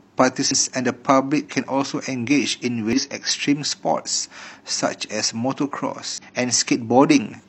participants and the public can also engage in various extreme sports such as motocross and skateboarding